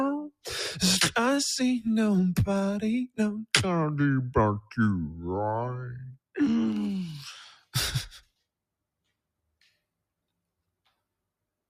I see nobody, no Charlie but you, right?